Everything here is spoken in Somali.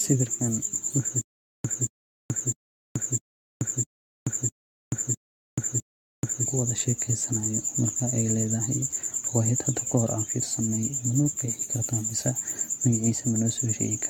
Sawirkan wuxuu kuwada sheekesanayo, marka ay ledahay riwaayad hada ka hore an firsanay mano qeexi karta mise magaciisa mano sheegi